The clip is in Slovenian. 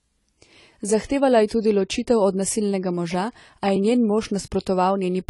Zahtevala je tudi ločitev od nasilnega moža, a je njen mož nasprotoval njeni